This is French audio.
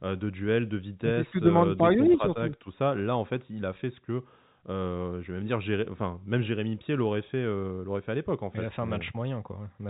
euh, de duel, de vitesse, de contre-attaque, tout ça. Là, en fait, il a fait ce que, je vais même dire, même Jérémy Pied l'aurait fait, à l'époque. En fait. Il a fait un match moyen, quoi. un